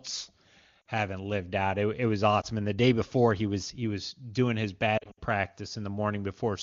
haven't lived out it, it was awesome and the day before he was he was doing his batting practice in the morning before